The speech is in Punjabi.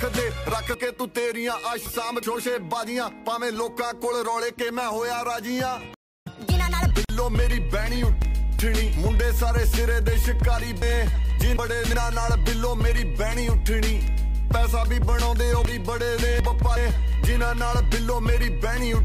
ਰੱਖਦੇ ਰੱਖ ਸਾਮ ਕੇ ਤੂੰ ਤੇਰੀਆਂ ਆ ਸ਼ੋਸ਼ੇ ਬਾਜੀਆਂ ਭਾਵੇਂ ਲੋਕਾਂ ਕੋਲ ਰੌਲੇ ਕੇ ਮੈਂ ਹੋਇਆ ਰਾਜੀਆਂ ਜਿਨ੍ਹਾਂ ਨਾਲ ਬਿੱਲੋ ਮੇਰੀ ਬਹਿਣੀ ਉੱਠਣੀ ਮੁੰਡੇ ਸਾਰੇ ਸਿਰੇ ਦੇ ਸ਼ਿਕਾਰੀ ਬੜੇ ਨੇ ਜਿਨ੍ਹਾਂ ਨਾਲ ਬਿੱਲੋ ਮੇਰੀ ਬਹਿਣੀ ਉੱਠਣੀ ਪੈਸਾ ਵੀ ਬਣਾਉਂਦੇ ਉਹ ਵਪਾਰੀ ਬੜੇ ਨੇ ਜਿਨ੍ਹਾਂ ਨਾਲ ਬਿੱਲੋ ਮੇਰੀ ਬਹਿਣੀ